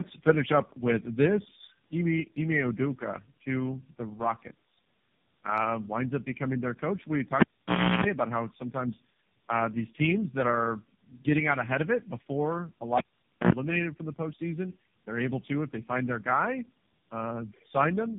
finish up with this Ime, Ime Udoka to the rockets uh, winds up becoming their coach. We talked day about how sometimes uh, these teams that are getting out ahead of it before a lot eliminated from the postseason, they're able to, if they find their guy, uh, sign them